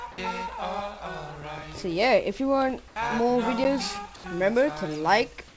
Acted all alright. So yeah, if you want more videos, remember to like